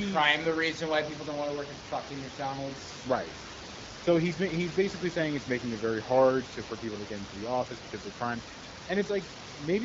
Is crime the reason why people don't want to work at fucking McDonald's. Right. So he's he's basically saying it's making it very hard to for people to get into the office because of crime, and it's like maybe